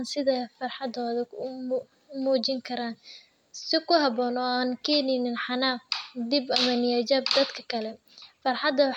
sida ay farxaddooda u muujin karaan si ku habboon oo aan keenin xanaaq, dhib, ama niyad-jab dadka kale. Farxadda